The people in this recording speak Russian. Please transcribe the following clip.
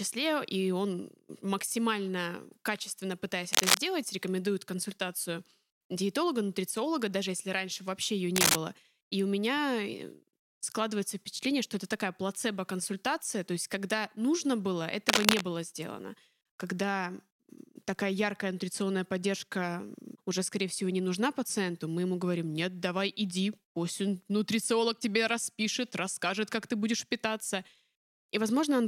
числе, и он максимально качественно пытаясь это сделать, рекомендует консультацию – диетолога, нутрициолога, даже если раньше вообще ее не было. И у меня э, складывается впечатление, что это такая плацебо-консультация, то есть когда нужно было, этого не было сделано. Когда такая яркая нутриционная поддержка уже, скорее всего, не нужна пациенту, мы ему говорим, нет, давай иди, пусть нутрициолог тебе распишет, расскажет, как ты будешь питаться. И, возможно,